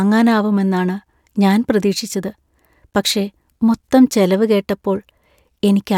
താങ്ങാനാവുമെന്നാണ് ഞാൻ പ്രതീക്ഷിച്ചത്, പക്ഷേ മൊത്തം ചെലവ് കേട്ടപ്പോൾ എനിക്ക്